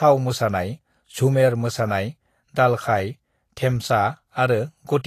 चाउ मोसानाय, झुमेर मोसानाय, दालखाय, धेमसा आरो